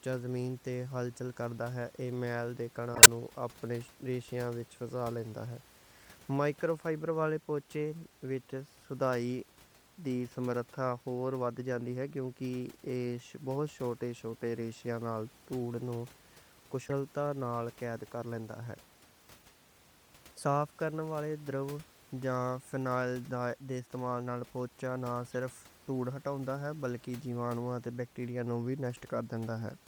وکھ سرفیکٹنٹاں بیکٹیریاں نوں وی ختم کر سکدن تک۔